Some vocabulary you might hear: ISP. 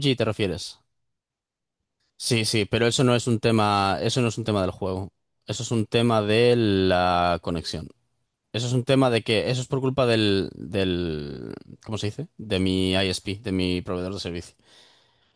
te refieres? Sí, sí, pero eso no es un tema, eso no es un tema del juego. Eso es un tema de la conexión. Eso es un tema de que eso es por culpa del, del, ¿cómo se dice? De mi ISP, de mi proveedor de servicio.